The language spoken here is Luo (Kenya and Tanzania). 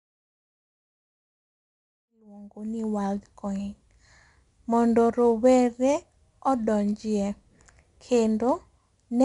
okelo gimoro miluongo ni world coin mondo rowere odonjie kendo ne